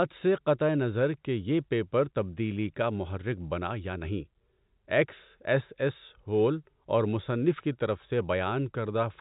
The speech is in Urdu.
سے قطع نظر کہ یہ پیپر تبدیلی کا محرک بنا یا نہیں، ایکس ایس ایس ہول اور مصنف کی طرف سے بیان کردہ